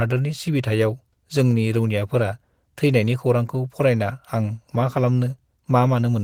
हादोरनि सिबिथाइयाव जोंनि रौनियाफोरा थैनायनि खौरांखौ फरायना आं मा खालामनो- मा मानो